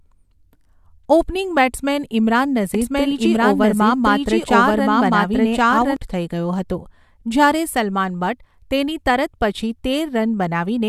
opening batsman Imran Nazir ત્રીજી ઓવરમાં માત્ર ચાર રન બનાવીને આઉટ થઈ ગયો હતો, જ્યારે સલમાન બટ્ટ તેની તરત પછી તેર રન બનાવીને